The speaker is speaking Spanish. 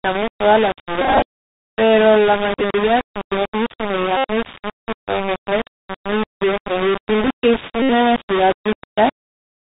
visitamos toda la ciudad, pero la mayoría que yo vi se veía muy sucio todo, ¿sabes? Como muy viejo. Y entiendo que es una ciudad viejita,